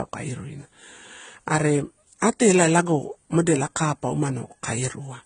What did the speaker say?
kai iruine. Are ate ela lago modela capa umano ka irua,